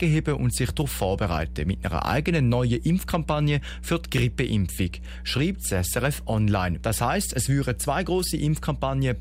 heben und sich darauf vorbereiten mit einer eigenen neuen Impfkampagne für die Grippeimpfung, schreibt das SRF online. Das heißt, es würden zwei große Impfkampagnen